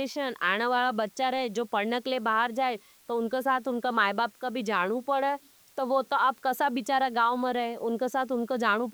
जन्रेशन, आने वाला बच्चा रहे। जो पड़न कले बाहर जाये तो उनका साथ उनका माई बाप कभी जानू पड़े तो वो ता आप कसा बिचारा गाउं में रहे। उनका साथ उनका जानू